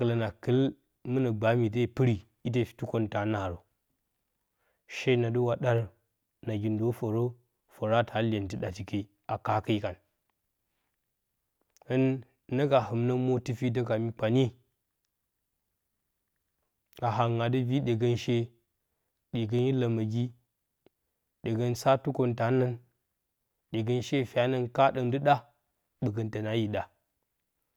na kɨl mɨnə gbaamite pɨri ite tukəng taa naarə. Shee na dɨ wa ɗa nagi ndo fərə, fəra taa lyentɨ ɗati ke a kaake kan. Hɨn nhɨnə ka hɨmnə mwo tifitə ka mi kpanye, ka hangɨn a dɨ vi ɗyegənshe, ɗyegən i ləməgi, ɗyegən sa tukong taa nan, ɗyegənshe fiyanəng kaaɗəng dɨ ɗa, ɓəgəng tən aayə ɗa.